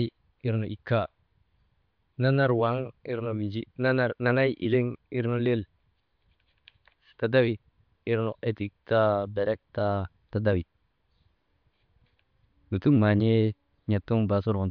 irnu ika narar irnu Minji, nanay ileŋ irnu lel tadawi irnu edik taa, berek taa, tadawi, lutok maan̰ii n̰ak suŋun